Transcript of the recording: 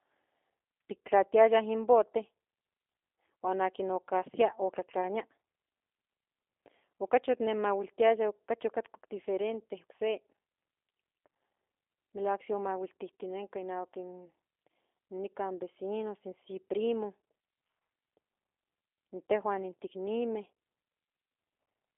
tikklatiaya in vote huan akin okasia otlatlania okachi otkatka diferente okse melahuak se okantijka inahuak in nikan vecinos se primo intejuan in tik nime